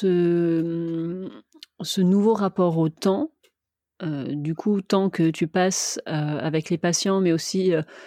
ce, nouveau rapport au temps, euh, du coup, tant que tu passes euh, avec les patients, mais aussi euh,